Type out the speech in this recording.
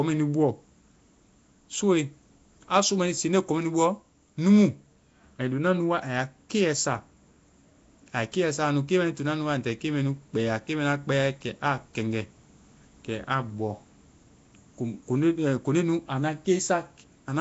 mɛ nu buɔ. Sooe, a soo mɛ nu seŋne kɔŋ mɛ nu buɔ, nu mu. Ai loŋ na nu wa ai ya keiyɛ sa. Ai kei mɛ nui tiina nu wa ai ta kei mɛ nui kpɛya. A kpɛyae, kɛ a kɛŋgɛ. Kɛ a bɔ. Komu koŋdenu-koŋdenu anua keisa, ana,